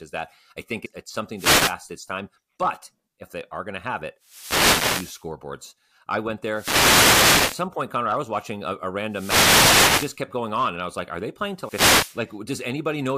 as that. I think it's something that's past its time. But if they are going to have it, please use scoreboards. I went there at some point, Conor, I was watching a, a, random match and it just kept going on. And I was like, are they playing till 50? Like, does anybody know